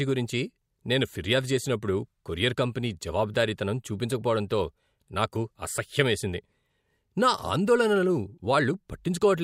గురించి నేను ఫిర్యాదు చేసినప్పుడు కొరియర్ కంపెనీ జవాబుదారీతనం చూపించకపోవడంతో నాకు అసహ్యమేసింది. నా ఆందోళనలను వాళ్ళు పట్టించుకోవట్లేదని